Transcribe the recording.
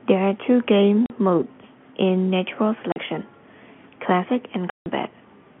There are two game modes in "Natural Selection": Classic and Combat.